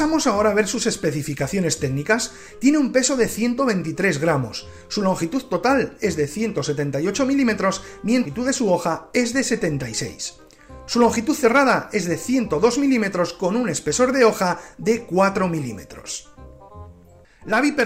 Pasamos ahora a ver sus especificaciones técnicas. Tiene un peso de 123 gramos, su longitud total es de 178 milímetros, mientras longitud de su hoja es de 76. Su longitud cerrada es de 102 milímetros con un espesor de hoja de 4 milímetros. La Viper